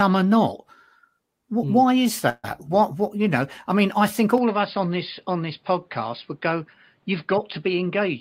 are not. W- mm. Why is that? What what you know? I mean, I think all of us on this on this podcast would go. You've got to be engaged. It's